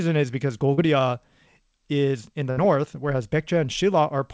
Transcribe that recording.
is because Goguryeo is in the north, whereas Baekje and Shilla are